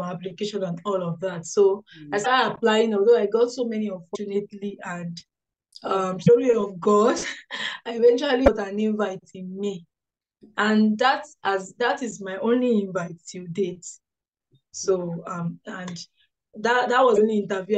my application and all of that. So mm I started applying, although I got so many unfortunately, and um, to glory of God, I eventually got an invite in May. And that's as that is my only invite till date. So um and that that was only interview